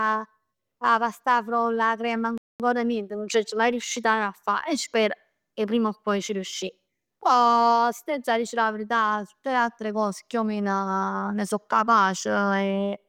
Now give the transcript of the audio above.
a pasta frolla, a crem, ancora nient, nun c'aggio mai riuscito a fa e spero 'e primm o poi 'e ci riuscì. Poi se t'aggia dicere 'a verità tutte le altre cose chiù o meno ne so capac e